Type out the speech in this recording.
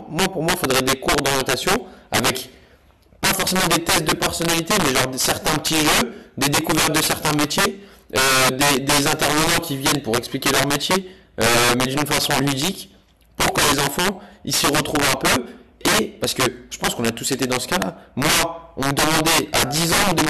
moi pour moi il faudrait des cours d'orientation avec pas forcément des tests de personnalité, mais genre certains petits jeux, des découvertes de certains métiers, euh, des, des intervenants qui viennent pour expliquer leur métier, euh, mais d'une façon ludique, pour que les enfants ils s'y retrouvent un peu. Et parce que je pense qu'on a tous été dans ce cas-là. Moi, on me demandait, à 10 ans, on me demandait